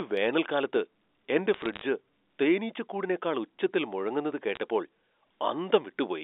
വേനൽക്കാലത്ത് എന്റെ ഫ്രിഡ്ജ് തേനീച്ചക്കൂടിനെക്കാൾ ഉച്ചത്തിൽ മുഴങ്ങുന്നത് കേട്ടപ്പോൾ അന്തം വിട്ടുപോയി!